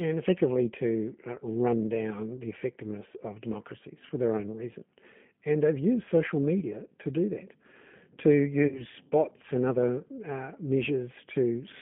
and effectively to uh, run down the effectiveness of democracies for their own reason. And they've used social media to do that, to use bots and other uh, measures to